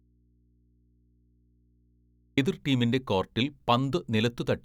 എതിർ ടീമിന്റെ കോർട്ടിൽ പന്ത് നിലത്തു